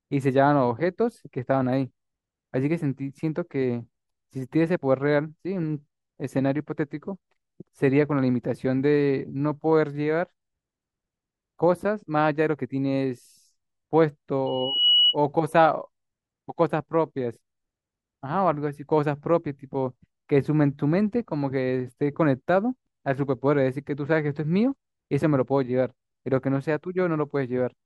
y se llevaban los objetos que estaban ahí. Así que sentí, siento que si existiera ese poder real, sí, un escenario hipotético, sería con la limitación de no poder llevar cosas más allá de lo que tienes puesto o, cosa, o cosas propias. Ajá, o algo así, cosas propias, tipo que sumen tu mente, como que esté conectado al superpoder, es decir, que tú sabes que esto es mío y eso me lo puedo llevar, pero que no sea tuyo no lo puedes llevar.